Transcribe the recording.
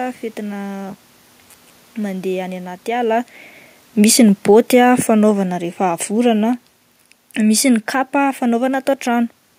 fetina mandeha any anaty ala, misy ny bôty fanaovana rehefa avy orana misy ny kapa fanaovana ato an-trano.